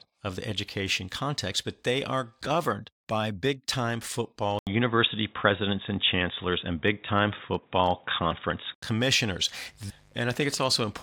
of the education context, but they are governed by big time football university presidents and chancellors and big time football conference commissioners. And I think it's also